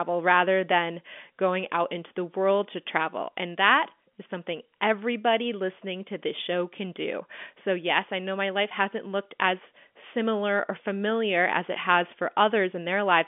travel rather than going out into the world to travel. And that is something everybody listening to this show can do. So, yes, I know my life hasn't looked as similar or familiar as it has for others in their lives